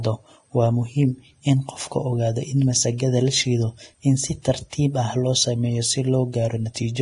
Waa muhiim in qofka ogaado in masaggada la shiido in si tartiib ah loo sameeyo si loo gaaro natiijo